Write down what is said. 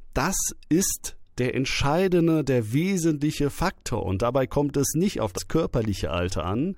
Das ist der entscheidende, der wesentliche Faktor. Und dabei kommt es nicht auf das körperliche Alter an.